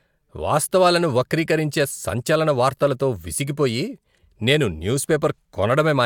వాస్తవాలను వక్రీకరించే సంచలన వార్తలతో విసిగిపోయి నేను న్యూస్ పేపర్ కొనడమే